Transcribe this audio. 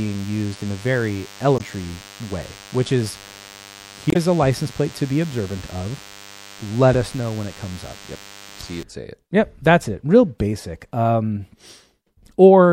being used in a very elementary way, which is here is a license plate to be observant of. Let us know when it comes up. Yep see it, say it. Yep, that's it. Real basic. Um, or